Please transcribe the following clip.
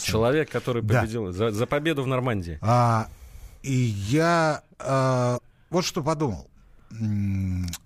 саммита. Человек, который победил да. за, за победу в Нормандии. А, и я а, вот что подумал.